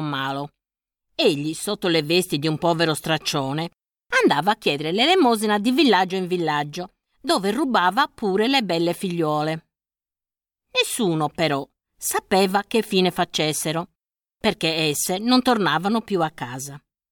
Malo. Egli, sotto le vesti di un povero straccione, andava a chiedere l'elemosina di villaggio in villaggio, dove rubava pure le belle figliuole. Nessuno, però, sapeva che fine facessero, perché esse non tornavano più a casa.